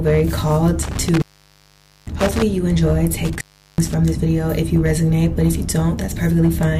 very called you enjoy, take from this video if you resonate, but if you don't, that's perfectly fine.